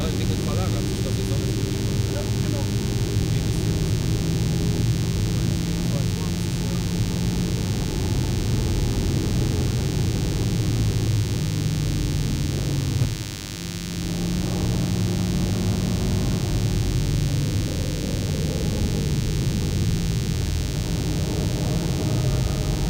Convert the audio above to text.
allen Dingen verlagert sich das, jetzt alles hier rüber. Ne? Ja, genau. Hier bis jetzt.